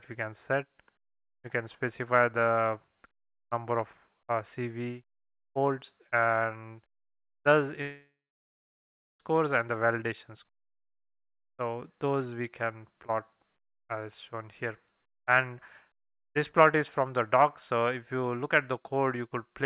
we can set we can specify the number of uh, cv folds and thus in scores and the validation scores. So those we can plot as shown here. And this plot is from the doc. So if you look at the code, you could